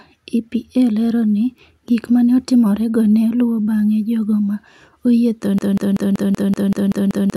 EPA Lero ni, Gik ma ne otimorego ne luwo bang’e Jogo ma oyie tho